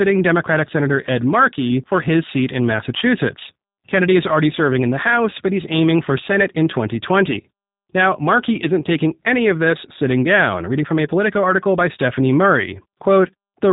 sitting Democratic Senator Ed Markey for his seat in Massachusetts. Kennedy is already serving in the House, but he's aiming for Senate in 2020. Now, Markey isn't taking any of this sitting down, reading from a Politico article by Stephanie Murray. Quote, the